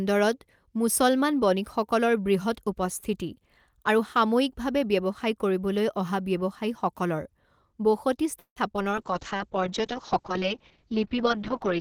বন্দৰত মুছলমান বণিকসকলৰ বৃহৎ উপস্থিতি আৰু সাময়িকভাৱে ব্যৱসায় কৰিবলৈ অহা ব্যৱসায়ীসকলৰ বসতি স্থাপনৰ কথা পৰ্যটকসকলে লিপিবদ্ধ